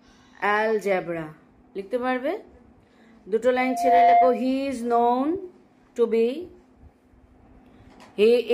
algebra লিখতে পারবে দুটো লাইন ছেড়ে লেখো he is known to be he